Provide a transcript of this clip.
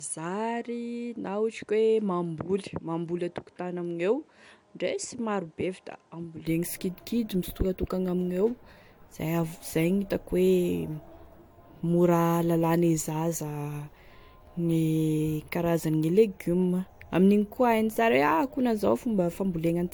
bazary na ohatry ka hoe mamboly mamboly antokotany amigneo, ndre sy marobe fa da ambolegny sikidikidy izy misitokatokagny amigneo, zay avao zay gn'itako hoe mora ahalalane zaza gne karazane legioma amin'igny koa hainy sara e a akonan'izao e fomba fambolegny an'ity